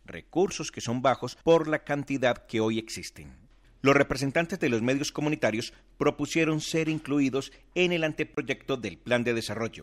recursos que son bajos por la cantidad que hoy existen. Los representantes de los medios comunitarios propusieron ser incluidos en el anteproyecto del Plan de Desarrollo.